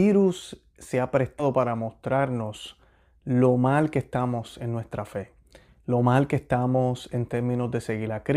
virus se ha prestado para mostrarnos lo mal que estamos en nuestra fe, lo mal que estamos en términos de seguir a